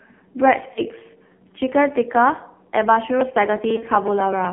Breadsticks Chicken Tikka and Mushroom Spaghetti Carbonara